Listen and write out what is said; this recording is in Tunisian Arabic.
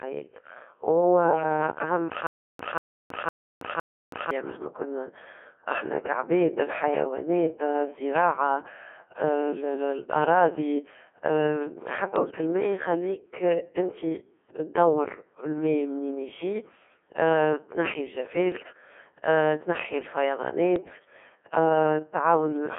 الحياة و هو اهم مهما كنا احنا كعباد الحيوانات الزراعة الاراضي تحكم فالماء يخليك انتي دوور الماء منين يجي تنحي الجفاف تنحي الفياضانات تعاون